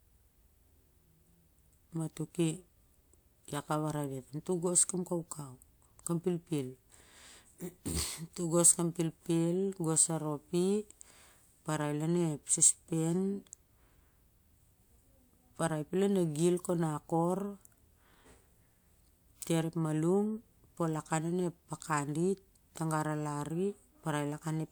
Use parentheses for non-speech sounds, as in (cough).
ia ka warai diat ap to gos kam kaukau kam pelpel (noise) to gos pelpel (unintelligible) kon akor ter ep malum pol alar i on ta pakah (unintelligible) i lon ep